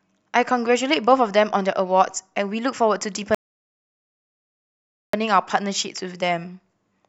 I congratulate both of them on their awards and we look forward to deepening our partnerships with them